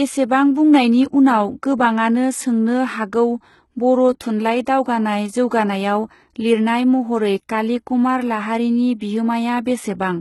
एसेबां बुंनायनि उनाव गोबाङानो सोंनो हागौबर थुनलाइ दावगानाय जौगानायाव लिरनाय महरै काली कुमार लाहारीनि बिहोमाया बेसेबां.